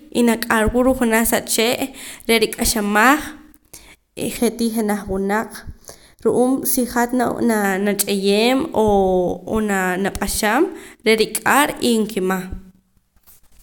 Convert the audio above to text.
y naq'arwa ruu' junaj sa chee' reh rik'axamaj je'tii jenaj wunaq ru'uum si hat nab'an nach'iyem o nap'axam reh rik'ar y nkima